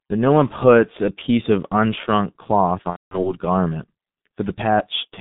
That no one puts a piece of unshrunk cloth on garment for the patch